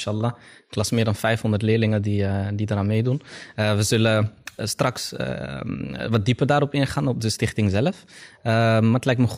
mashallah. Ik las meer dan 500 leerlingen die, uh, die daaraan meedoen. Eh, we zullen eh, straks wat dieper daarop ingaan, op de stichting zelf. maar het lijkt me goed